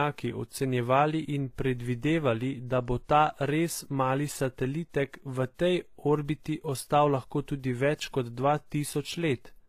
ocenjevali in predvidevali, da bo ta res mali satelitek v tej orbiti ostal lahko tudi več kot dva tisoč let.